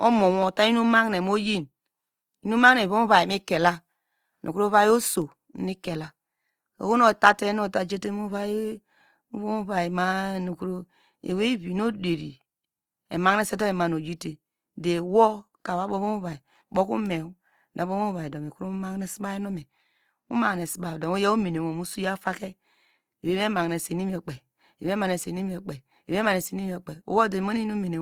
omowo otan inum mahine oyin, inum mahinem ovu vai mikela, nu ovai oso ohonu otate nu otaja mu ivom uvai ma- a, emahine sete oyi ma oyite, do bome, mi abow mu ovai do mikro mahinese inume, umahinese baw do mu so yaw umenewo mu take ewome mahinese inumyorkoei eweime mahinese inumyorkpei wodu imono iyen omenewo